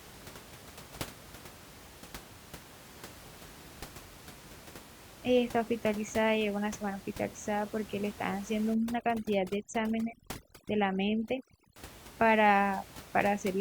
Ella está hospitalizada, lleva una semana hospitalizada porque le están haciendo una cantidad de exámenes de la mente para, para hacerle